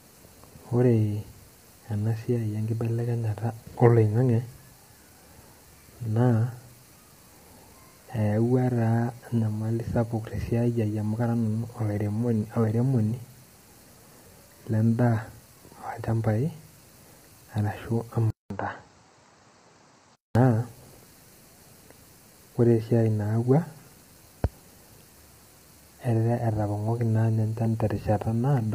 Ore ena siai enkibelekenyata oloingange naa eyaua taa enyamali sapuk tesiai ai amu Kara nanu olairemoni lendaa ilchampai, orashu emukunta naa ore esiai nayaua naa etapongoki enchan terishata naado